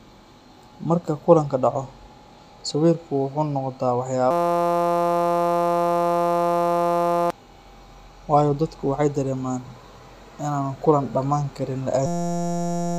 Marka kulanka dhaco, sawirku wuxuu noqdaa waxyaabaha waayo dadku waxay dareemaan in aan kulanku dhammaan karin la’aantiis.